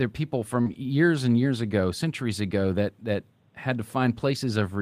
there are people from years and years ago centuries ago that that had to find places of